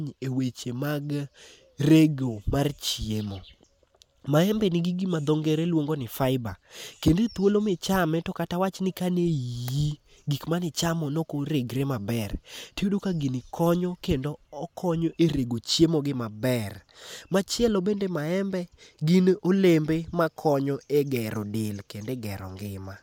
e weche mag rego mar chiemo. Maembe nigi gima dho ngere luongo ni fibre kendo e thuolo michame to kata awach ni ka ne iyi, gik manichamo nokoregre maber, tiyudo ka gini konyo kendo okonyo e rego chiemogi maber. Machielo bende maembe gin olembe makonyo e gero del, kendo e gero ngima.